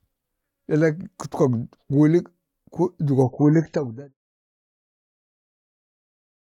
ɗalak kalək, ədgwak kulək tagwda dai tanu agaja